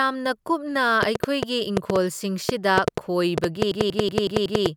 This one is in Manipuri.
ꯌꯥꯝꯅ ꯀꯨꯞꯅ ꯑꯩꯈꯣꯏꯒꯤ ꯢꯪꯈꯣꯜꯁꯤꯡꯁꯤꯗ ꯈꯣꯏꯕꯒꯤ ꯑꯗꯨꯒ